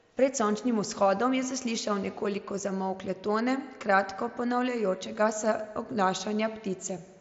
Pred sončnim vzhodom je zaslišal nekoliko zamolkle tone kratko ponavljajočega se oglašanja ptice.